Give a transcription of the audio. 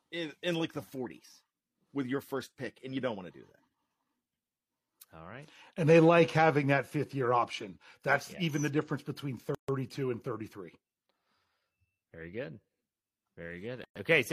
in, in like the 40s with your first pick, and you don't want to do that. All right. And they like having that fifth year option. That's yes. even the difference between 32 and 33. Very good. Very good. Okay, so